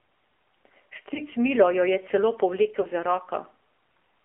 Stric Milo jo je celo povlekel za roko.